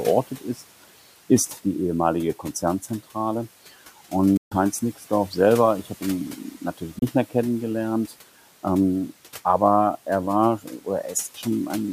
verortet ist, ist die ehemalige Konzernzentrale. Und Heinz Nixdorf selber, ich habe ihn natürlich nicht mehr kennengelernt, ähm, aber er war oder er ist schon ein